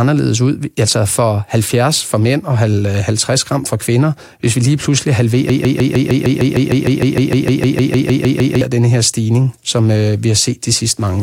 anderledes ud. Altså for 70 for mænd og 50 øh, gram for kvinder, hvis vi lige pludselig halverer den her stigning, som øh, vi har set de sidste mange